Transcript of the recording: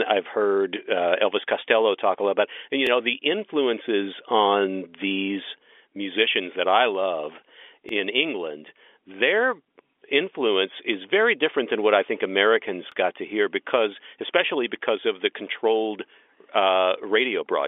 I've heard uh, Elvis Costello talk a lot about and, you know the influences on these musicians that I love in England. Their influence is very different than what I think Americans got to hear because, especially because of the controlled uh, radio